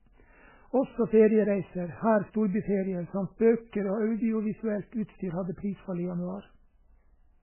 Også feriereiser, her storbyferier, samt bøker og audiovisuelt utstyr hadde prisfall i januar.